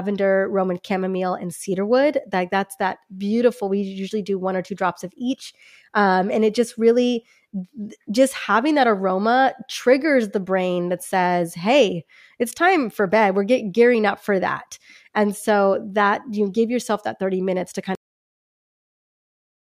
lavender, Roman chamomile, and cedarwood. Like that's that beautiful. We usually do one or two drops of each, um, and it just really, just having that aroma triggers the brain that says, "Hey, it's time for bed. We're get, gearing up for that. And so that you give yourself that 30 minutes to kind